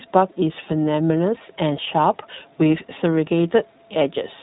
barb is venomous and sharp with serragated edges